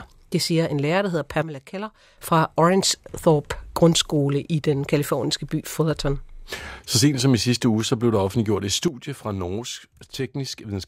Det siger en lærer, der hedder Pamela Keller fra Orange Thorpe Grundskole i den kaliforniske by Fullerton. Så sent som i sidste uge, så blev der offentliggjort et studie fra Norges Teknisk